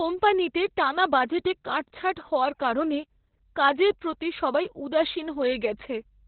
কোম্পানিতে টানা বাজেটে কাটছাঁট হওয়ার কারণে কাজের প্রতি সবাই উদাসীন হয়ে গেছে।